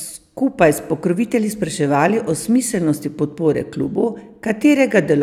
skupaj s pokrovitelji spraševali o smiselnosti podpore klubu, katerega